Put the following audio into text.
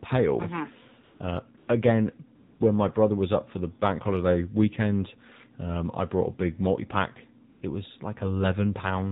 Pale. Mm-hmm. Uh, again, when my brother was up for the bank holiday weekend, um, I brought a big multi pack. It was like eleven pounds